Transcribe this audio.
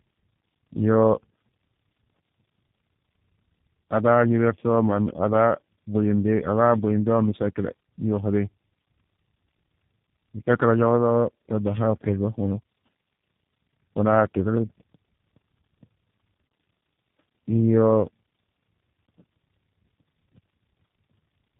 yoo ada-ã yidersoo mannu ada-ã buyindi, ada-ã buyundoo mešekile yohidi, mešekile yohudoo to dahu-ã kuzo hunu, hunaã tigiri, yo